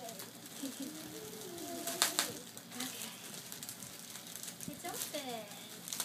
It's open.